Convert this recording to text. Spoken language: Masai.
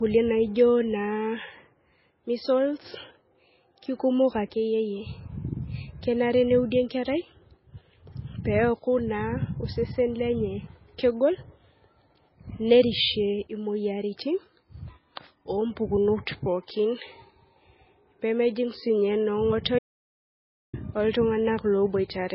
nkulie naino misles lekumok akeyie kenare neudi nkera peaku na osesen lenye kegol nerishe moyiaritin ompukunot pookin pemejing sininye nonngotonye oltunganak oboitare.